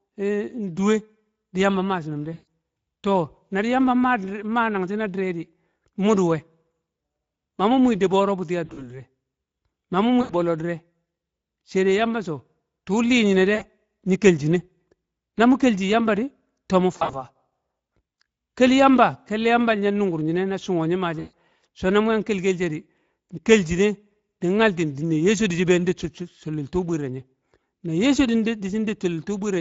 Nduwe di yamba nmaa shinum de, to na di yamba nma dire nma nang shi na dire di, mu diwe, ma mu wmi de boro butu a dure dire, mamu wmi bole dire, saidai yamba so, tuun lii nyine de nyi kel shine, na mu kel shin yamba de to mu faafa kel yamba, kel yambal nye nungun nyine na chungye nyi maa she, so na mu yang kel kel she di, nkel shine din nyal tin dinne yesu di shi bwende sho- sho- sho sholil tuu bwiirē nye. Na yesu din de- dishin de sholil tuu bwiir ē